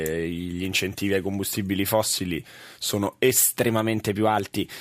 eh, gli incentivi ai combustibili fossili sono estremamente più alti